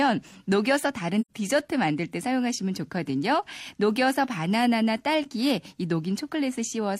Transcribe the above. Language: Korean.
녹여서 다른 디저트 만들 때 사용하시면 좋거든요. 녹여서 바나나나 딸기에 이 녹인 초콜릿을 씌워서